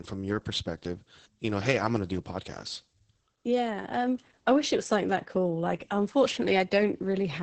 from your perspective. You know, hey, I'm going to do a podcast. Yeah, um, I wish it was something that cool. Like, unfortunately, I don't really